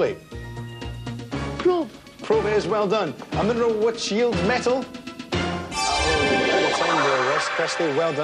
Probe. Probe is well done. A mineral which yields metal. Well done